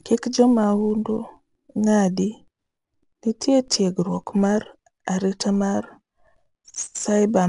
kik jomahundu ng'adi; nitie tiegruok mar arita mar cibremar